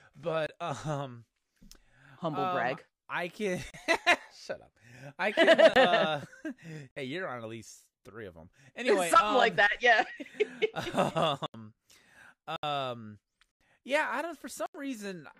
But um, humble um, brag. I can. Shut up. I can. Uh, hey, you're on at least three of them. Anyway, something um, like that. Yeah. um, um, yeah. I don't. For some reason,